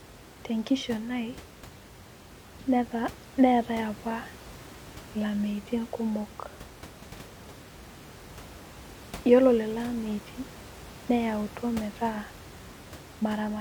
tenkishon ai, neetae apa ilameitin kumok, iyiolo lelo ameitin neyautua metaa maramatita